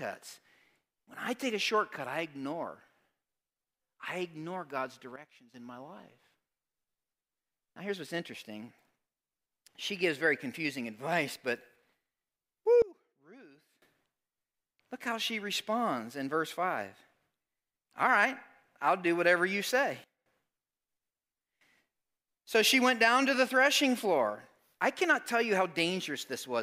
when I take a shortcut, I ignore. I ignore God's directions in my life. Now, here's what's interesting. She gives very confusing advice, but whoo, Ruth, look how she responds in verse 5. All right, I'll do whatever you say. So she went down to the threshing floor. I cannot tell you how dangerous this was,